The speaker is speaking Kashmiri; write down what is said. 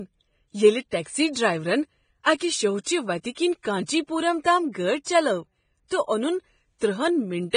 ییٚلہ ٹٮ۪کسی ڈرٛایورن اکہ شھوچہِ وتہِ كِنۍ کانچی پوٗرم تام گٲڈِ چلٲو تہِ اونُن ترہَن مِنٹن